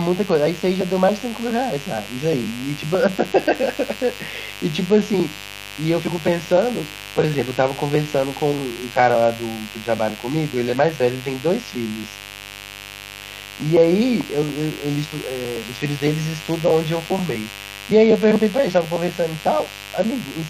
muita coisa. Aí isso aí já deu mais de 5 mil reais, sabe? Isso aí. E tipo, e tipo assim, e eu fico pensando, por exemplo, eu tava conversando com um cara lá do que trabalha comigo, ele é mais velho, ele tem dois filhos. E aí, eu, eu- ele estu- é, os filhos deles estudam onde eu formei. E aí eu perguntei pra eles, tava conversando e tal, amigo,